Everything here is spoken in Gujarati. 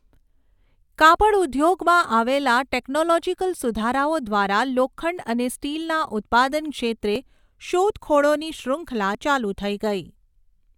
કાપડ ઉધોગમાં આવેલા ટેક્નોલોજીકલ સુધારાઓ દ્વારા લોખંડ અને સ્ટીલના ઉત્પાદન ક્ષેત્રે શોધખોળોની શૃંખલા ચાલુ થઈ ગઈ.